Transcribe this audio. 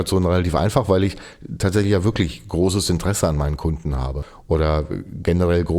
Situation relativ einfach, weil ich tatsächlich ja wirklich großes Interesse an meinen Kunden habe oder generell